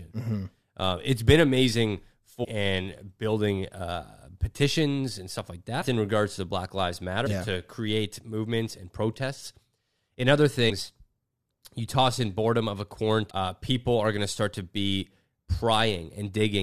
Mm-hmm. Uh, it's been amazing for and building uh, petitions and stuff like that. that's in regards to the Black Lives Matter yeah. to create movements and protests. In other things, you toss in boredom of a quarantine. Uh, people are going to start to be prying and digging